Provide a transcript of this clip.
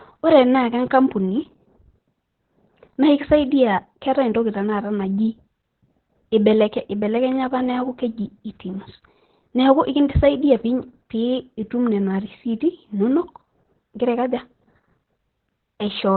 ore sii enkampuni, keetae entoki naji ibelekenya apa neeku keji itumus neeku ekisaidia pee itum nena receipt inonok igira aikaja, igira aishoyo